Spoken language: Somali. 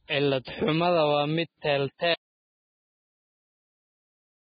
Cilad-xumada waa mid teel-teel